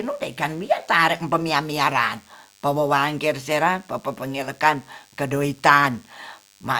dekan wie tare pamia-mia ran powowangke sera peperekan kedoitan